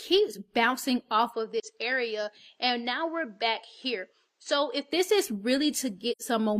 keeps bouncing off of this area and now we're back here so if this is really to get some